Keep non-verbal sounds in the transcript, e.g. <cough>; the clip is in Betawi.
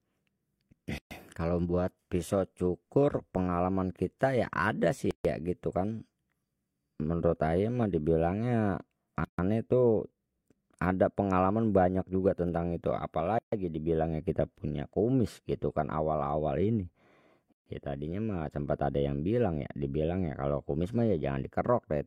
Kalau buat pisau cukur pengalaman kita ya ada sih ya gitu kan, menurut <unintelligible> dibilangnya ane tuh ada pengalaman banyak juga tentang itu, apalagi dibilangnya kita punya kumis gitu kan awal awal ini, ya tadinya mah sempat ada yang bilang ya dibilangnya kalau kumis mah ya jangan dikerok deh